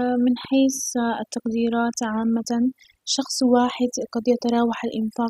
من حيس التقديرات، عامة شخص واحد قد يتراوح الانفاق